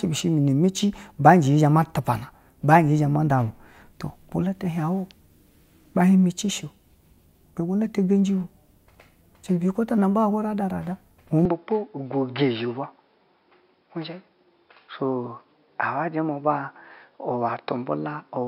bishi mi na meci ba jayi ma tioana bu bwolo ata hien awo ugbahin mu ci sho ibe bwolo atangaci bu, biyikwo ata na ba hwayi go rada rada iwe-mbepo ogezhi iba, ba hiji ɛ abu kjeme wa tubula wa